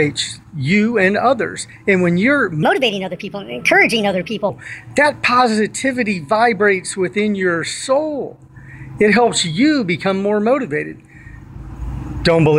motivates you and others. And when you're motivating other people and encouraging other people, that positivity vibrates within your soul. It helps you become more motivated. Don't